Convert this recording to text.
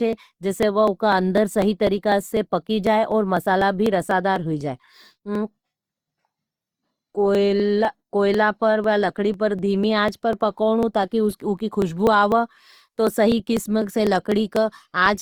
छ जीसे वू उका अंदर सही तरीका से पकी जाए और मसादार हुई जाएं। कोईला कोइला पर या लकड़ी पर धीमी आज पर पकोनू ताकि उकी खुश्बू आवह तो सही किस्म से लकड़ी का आंच